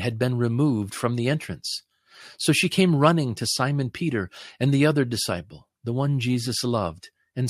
had been removed from the entrance. So she came running to Simon Peter and the other disciple, the one Jesus loved, and